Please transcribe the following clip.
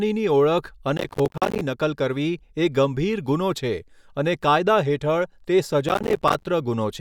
ઓળખ અને ખોખાની નકલ કરવી એ ગંભીર ગુનો છે અને કાયદા હેઠળ તે સજાને પાત્ર ગુનો